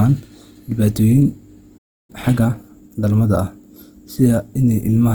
dhibaatooyin xagga dhalmada ah, sida in ilmaha